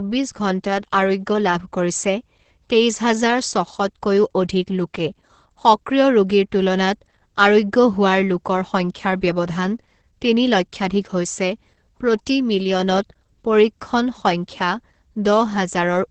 চৌব্বিছ ঘণ্টাত আৰোগ্য লাভ কৰিছে তেইছ হাজাৰ ছশত কৈও অধিক লোকে সক্ৰিয় ৰোগীৰ তুলনাত আৰোগ্য হোৱাৰ লোকৰ সংখ্যাৰ ব্যৱধান তিনি লক্ষাধিক হৈছে প্ৰতি মিলিয়নত পৰীক্ষণ সংখ্যা দহ হাজাৰৰ